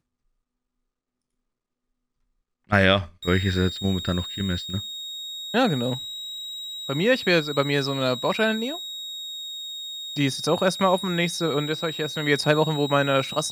Ah ja, bei euch ist jetzt momentan noch Kirmes, ne? Ja, genau. Bei mir, ich wäre bei mir so eine Baustelle-Nähe. Die ist jetzt auch erstmal offen, nächste, und jetzt habe ich erstmal wieder zwei Wochen, wo meine Straße